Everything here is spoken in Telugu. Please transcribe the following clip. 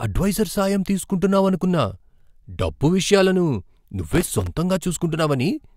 అడ్వైజర్ సాయం తీసుకుంటున్నావనుకున్నా, డబ్బు విషయాలను నువ్వే సొంతంగా చూసుకుంటున్నావని